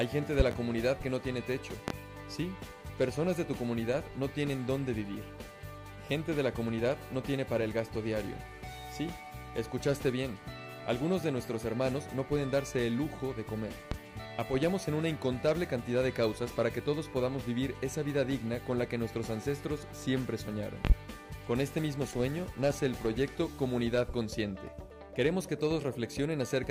Hay gente de la comunidad que no tiene techo. Sí, personas de tu comunidad no tienen dónde vivir. Gente de la comunidad no tiene para el gasto diario. Sí, Escuchaste bien. Algunos de nuestros hermanos no pueden darse el lujo de comer. Apoyamos en una incontable cantidad de causas para que todos podamos vivir esa vida digna con la que nuestros ancestros siempre soñaron. Con este mismo sueño nace el proyecto Comunidad Consciente. Queremos que todos reflexionen acerca